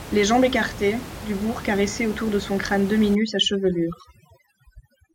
Les jambes écartées, Dubourg caressait autour de son crâne demi-nu sa chevelure.